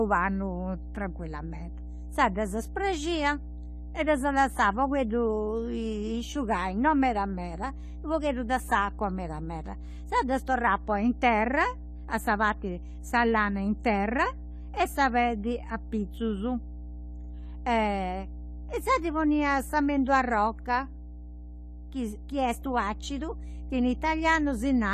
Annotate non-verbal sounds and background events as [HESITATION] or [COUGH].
u' pannu, tranquillamenti. Inzandus ddas spraxia, e ddas lassà u' pogheddu isciugai, non meda meda, u' pogheddu de s'acua meda meda. Inzandus ddas torrà a ponni in terra a sa parti, sa lana in terra, e sa peddi apitzus. [HESITATION] Inzandus ddis ponia sa mendula arroca, chi est u' acidu chi in italianu si